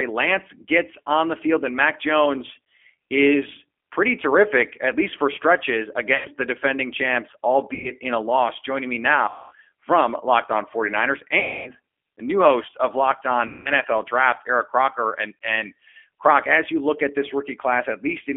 Lance gets on the field, and Mac Jones is pretty terrific, at least for stretches against the defending champs, albeit in a loss. Joining me now from Locked On 49ers and the new host of Locked On NFL Draft, Eric Crocker. And, and Croc, as you look at this rookie class, at least in